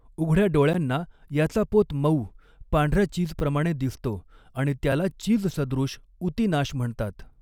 उघड्या डोळ्यांना, याचा पोत मऊ, पांढर्या चीजप्रमाणे दिसतो आणि त्याला चीज सदृश ऊतिनाश म्हणतात.